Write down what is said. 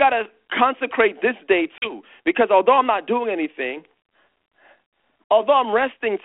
gotta consecrate this day too. Because although I'm not doing anything, although I'm resting